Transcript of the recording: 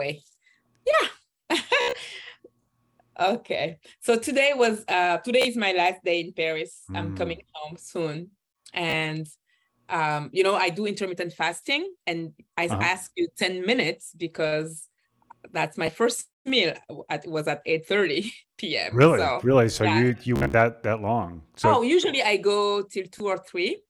yeah. okay, so today was uh, today is my last day in Paris. Mm. I'm coming home soon, and um, you know, I do intermittent fasting and I uh-huh. ask you 10 minutes because that's my first meal at, was at 8:30 p.m. Really? So, really? So yeah. you you went that that long. So Oh, usually I go till 2 or 3.